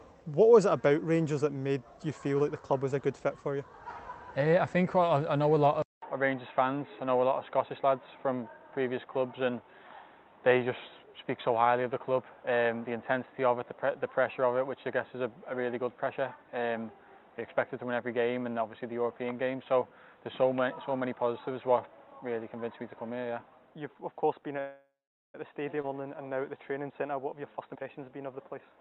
What was it about Rangers that made you feel like the club was a good fit for you? Uh, I think I, I know a lot of Rangers fans. I know a lot of Scottish lads from previous clubs and. they just speak so highly of the club, um, the intensity of it, the, pre the pressure of it, which I guess is a, a really good pressure. Um, we expected to win every game and obviously the European game, so there's so many, so many positives what really convinced me to come here, yeah. You've of course been at the stadium morning and now at the training centre. What have your first impressions been of the place? It's class.